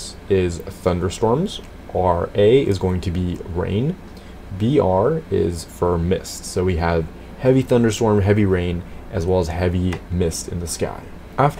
is thunderstorms. RA is going to be rain. BR is for mist. So we have heavy thunderstorm, heavy rain, as well as heavy mist in the sky. After